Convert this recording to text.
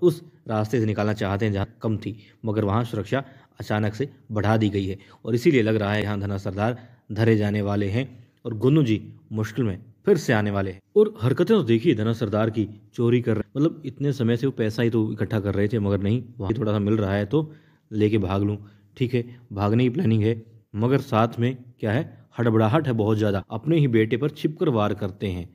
उस रास्ते से निकालना चाहते हैं जहाँ कम थी मगर वहाँ सुरक्षा अचानक से बढ़ा दी गई है और इसीलिए लग रहा है हाँ धना सरदार धरे जाने वाले हैं और गुनू जी मुश्किल में फिर से आने वाले हैं और हरकतें तो देखिए धना सरदार की चोरी कर मतलब इतने समय से वो पैसा ही तो इकट्ठा कर रहे थे मगर नहीं वहाँ है थोड़ा सा मिल रहा है तो लेके भाग लूँ ठीक है भागने की प्लानिंग है मगर साथ में क्या है हड़बड़ाहट है बहुत ज़्यादा अपने ही बेटे पर छिप कर वार करते हैं